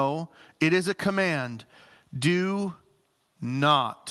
No, it is a command. Do not.